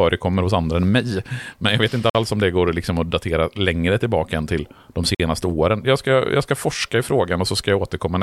förekommer hos andra än mig, men jag vet inte alls om det går liksom att datera längre tillbaka än till de senaste åren. Jag ska, jag ska forska i frågan och så ska jag återkomma